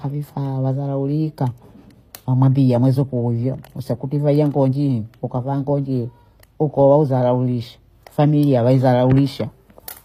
kavifaa wadharaulika, wamwambia mwezukuu huyo, wesekutivo wengonjii ukavaa ngonjii ukoo waudharaulisha, familia waidharaulisha